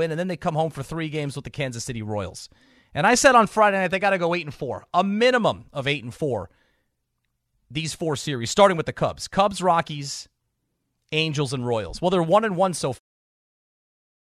win, and then they come home for three games with the Kansas City Royals. And I said on Friday night they got to go eight and four, a minimum of eight and four. These four series, starting with the Cubs, Cubs, Rockies, Angels, and Royals. Well, they're one and one so far,